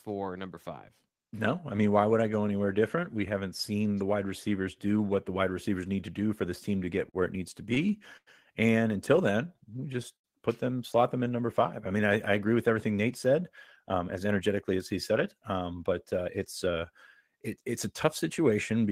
for number five? No, I mean, why would I go anywhere different? We haven't seen the wide receivers do what the wide receivers need to do for this team to get where it needs to be. And until then, we just put them, slot them in number five. I mean, I, I agree with everything Nate said, um, as energetically as he said it. Um, but uh, it's uh, it, it's a tough situation